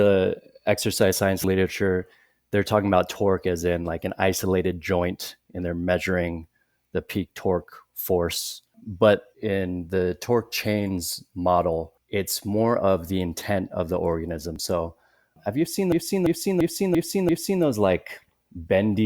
the exercise science literature, they're talking about torque as in like an isolated joint, and they're measuring the peak torque force but in the torque chains model, it's more of the intent of the organism. So, have you seen those like bendy,